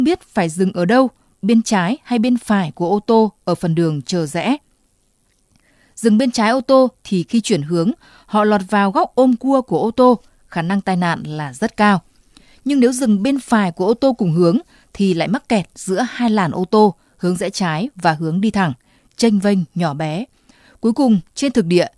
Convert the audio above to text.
biết phải dừng ở đâu, bên trái hay bên phải của ô tô ở phần đường chờ rẽ. Dừng bên trái ô tô thì khi chuyển hướng, họ lọt vào góc ôm cua của ô tô, khả năng tai nạn là rất cao. Nhưng nếu dừng bên phải của ô tô cùng hướng thì lại mắc kẹt giữa hai làn ô tô, hướng rẽ trái và hướng đi thẳng, tranh vênh nhỏ bé. Cuối cùng, trên thực địa,